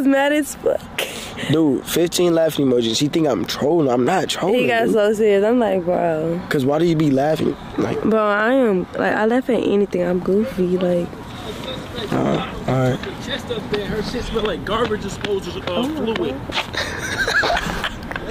mad as fuck. Dude, 15 laughing emojis. He think I'm trolling. I'm not trolling. He got dude. so serious. I'm like, bro. Cause why do you be laughing? Like, bro, I am. Like, I laugh at anything. I'm goofy. Like. Uh, all right. chest up there. Her shit smell like garbage disposal uh, oh fluid.